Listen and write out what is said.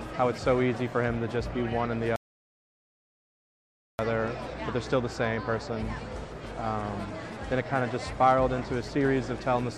how it's so easy for him to just be one and the other, but they're still the same person. Um, then it kind of just spiraled into a series of telling the